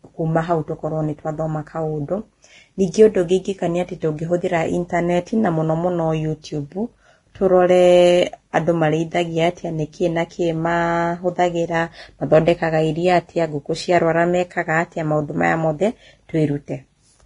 kuma hau tũkorwo nĩ twathoma kaũndũ. Ningĩ ũndũ ũngĩ ingĩka nĩ atĩ tũngĩhuthĩra intaneti na mũno mũno YouTube tũrore andũ marĩithagia atĩa, na nĩ kĩ na kĩ mahũthagĩra, mathondekaga irio atĩa, ngũkũ ciarwara mekaga atĩa, maũndũ maya mothe twĩrute.